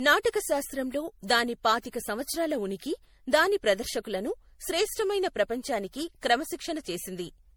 నాటకశాస్త్రం లో దాని పాతిక సంవత్సరాల ఉనికి, దాని ప్రదర్శకులను శ్రేష్ఠమైన ప్రపంచానికి క్రమశిక్షణ చేసింది.